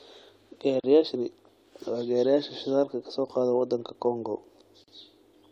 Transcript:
Gariyashan wa gariyasha shidalka logasoqado wadanka Congo